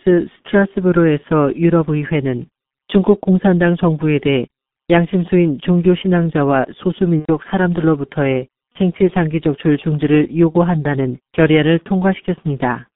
스트라스부르에서 유럽의회는 중국 공산당 정부에 대해 양심수인 종교신앙자와 소수민족 사람들로부터의 생체 장기 적출 중지를 요구한다는 결의안을 통과시켰습니다.